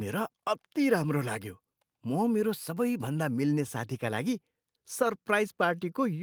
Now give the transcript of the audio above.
अति राम्रो लाग्यो! म मेरो सबैभन्दा मिल्ने साथीका लागि सरप्राइज पार्टीको